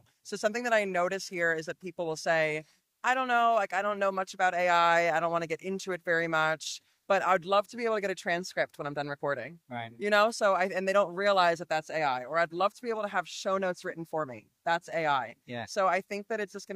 So, something that I notice here is that people will say, I don't know. Like, I don't know much about AI. I don't want to get into it very much, but I'd love to be able to get a transcript when I'm done recording. Right. You know, so I, and they don't realize that that's AI, or I'd love to be able to have show notes written for me. That's AI. Yeah. So I think that it's just going